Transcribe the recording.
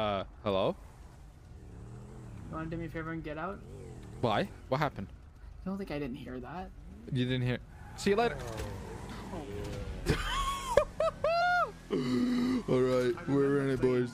Uh, hello? You want to do me a favor and get out? Why? What happened? I don't think I didn't hear that. You didn't hear. See you later. Oh. All right, we're in it, boys.